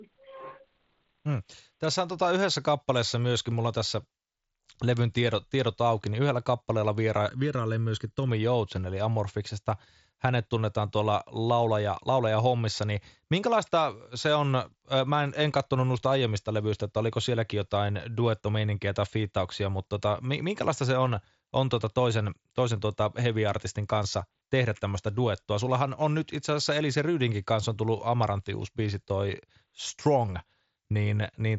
Hmm. Tässä on tota yhdessä kappaleessa myöskin, mulla on tässä levyn tiedot, tiedot auki, niin yhdellä kappaleella viera, vierailee myöskin Tomi Joutsen, eli Amorfiksesta. Hänet tunnetaan tuolla laulaja, laulaja hommissa, niin minkälaista se on, mä en, en katsonut noista aiemmista levyistä, että oliko sielläkin jotain duettomeininkiä tai fiittauksia, mutta tota, minkälaista se on, on tota toisen, toisen tota heavy-artistin kanssa tehdä tämmöistä duettoa? Sullahan on nyt itse asiassa Elise Rydinkin kanssa on tullut Amarantius uusi biisi, toi Strong, niin, niin